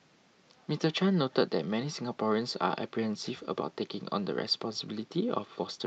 Mister Chan noted that many Singaporeans are apprehensive about taking on the responsibility of fostering